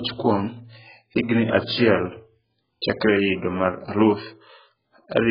kuom higni auchiel chakre higa mar aluf